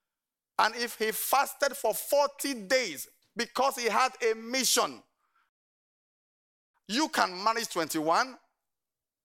And if he fasted for 40 days because he had a mission, you can manage 21.